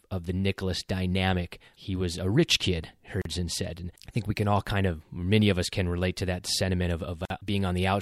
of the Nicklaus dynamic. He was a rich kid, Hurdzan said. And I think we can all kind of, many of us can relate to that sentiment of, of uh, being on the